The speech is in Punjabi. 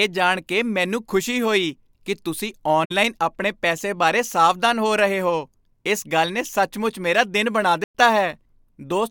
ਜਾਣ ਕੇ ਮੈਨੂੰ ਖੁਸ਼ੀ ਹੋਈ ਕੀ ਤੁਸੀਂ ਔਨਲਾਈਨ ਆਪਣੇ ਪੈਸੇ ਬਾਰੇ ਸਾਵਧਾਨ ਹੋ ਰਹੇ ਹੋ, ਇਸ ਗੱਲ ਨੇ ਸੱਚਮੁੱਚ ਮੇਰਾ ਦਿਨ ਬਣਾ ਦਿੱਤਾ ਹੈ ਦੋਸਤ